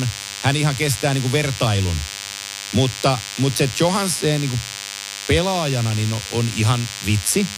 hän ihan kestää niin kuin vertailun, mutta, mutta se Johansseen niin kuin pelaajana niin on ihan vitsi.